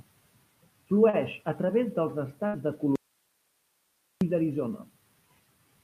Flueix a través dels estats de Colorado, i d'Arizona.